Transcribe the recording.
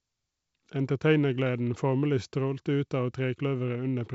Entertainergleden formelig strålte ut av trekløveret under